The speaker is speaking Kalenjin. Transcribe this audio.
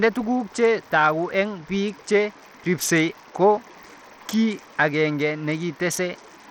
tuguk che tagu eng' pik che ripsei ko kii ag'eng'e nekitese